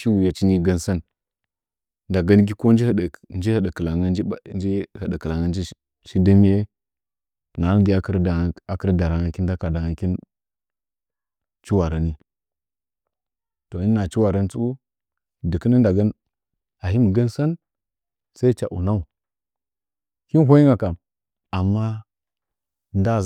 shiwuyekin mɨgənsən ndagən ko nji hədə kilangə nahangɨya kɨrə daran gəkin chiwarə ni, to him naha chiwarən tsu, dɨkɨnə ndagən a hin gən sən cha unau, him hoinga kam amma ndaa